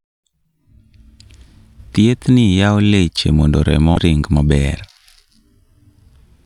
thiethni yao leche mondo remo oring maber